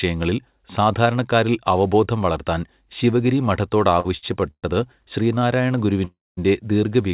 വിഷയങ്ങളിൽ സാധാരണക്കാരിൽ അവബോധം വളർത്താൻ ശിവഗിരി മഠത്തോടാവശ്യപ്പെട്ടതു ശ്രീനാരായണ ഗുരുവിന്റെ ദീർഘവീക്ഷണം